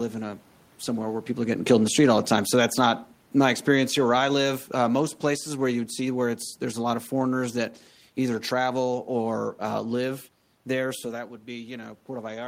live in a somewhere where people are getting killed in the street all the time. So that's not my experience here where I live. Uh, most places where you'd see where it's there's a lot of foreigners that either travel or uh, live there. So that would be you know Puerto